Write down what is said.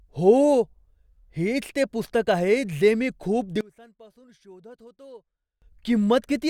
हो! हेच ते पुस्तक आहे जे मी खूप दिवसांपासून शोधत होतो. किंमत किती